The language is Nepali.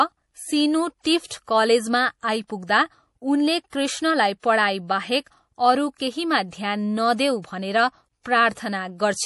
सिनु टिफ्ट कलेजमा आइपुग्दा, उनले कृष्णलाई पढाइबाहेक अरू केहीमा ध्यान नदेऊ भनेर प्रार्थना गर्छिन्।